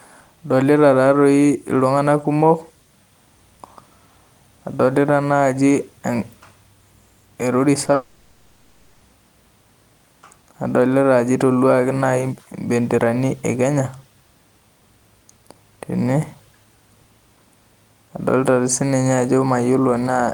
adolita taa toi iltung'anak kumok, adolita naji erori sapuk, nadolita ajo eitoluaki nai imbenderani e Kenya tene, adolita dii sininye ajo mayiolo tenaa